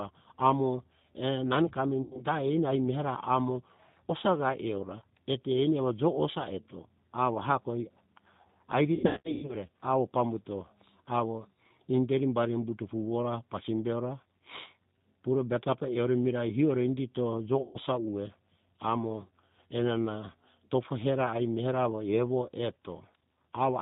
amo nameni kameni da eni ai mera amo osaga eora eto eni amo jo osa eto awo aririta ke eriri ta ke eore awo pambuto awo inderi bari humbuto vuvuto pasimbeora pure betapa eore mirai eore indito jo osa ue amo enana tofo hera ai mera awo evo eto awo